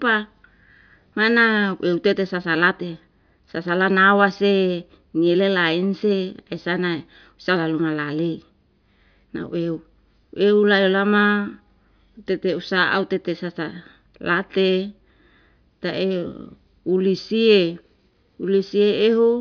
mae na u eutete sasalate, sasala nawase, niyele lain se, esanae usawa luma lalei. Nau eu, eu layolama teteusa au tetesasa late, ta'e ulisiye, ulisiye ehu,